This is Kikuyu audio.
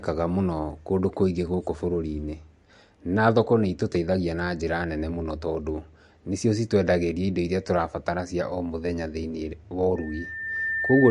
cionekaga mũno kũndũ kũingĩ gũkũ bũrũri-inĩ. Na thoko nĩ itũteithagia na njĩra nene mũno tondũ, nĩcio citũendagĩria indo irĩa tũrabatara cia o mũthenya thĩiniĩ wa ũrugi. Koguo